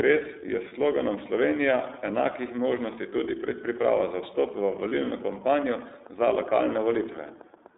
Kongres je s sloganom Slovenija enakih možnosti tudi predpriprava za vstop v volilno kampanjo za lokalne volitve.